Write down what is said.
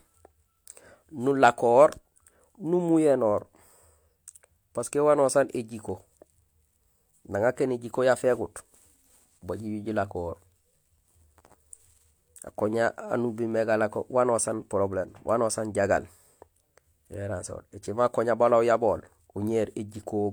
nulakoor, numuyénoor, parce que wanusaan éjiko. Nang akéén éjiko yafégut ba jiju jilakoor. Akoña haan ubilmé galako wanusaan problème, wanusaan jagaal, yo éranséhut. Ēcimé akoña bala uyabool, uñéér éjikohool